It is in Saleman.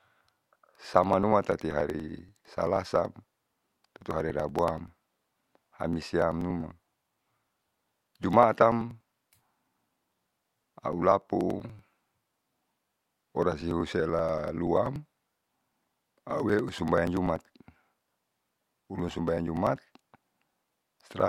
Samuanuma tati hari salasaam tati hari rabuah kamisiamnima jumaatam aulapu orasiuselaluam aueu sumabayang jumat pulan sumbayang jumat strahat